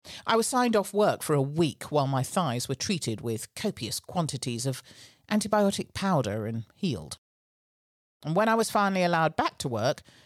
I was signed off work for a week while my thighs were treated with copious quantities of antibiotic powder and healed. And when I was finally allowed back to work,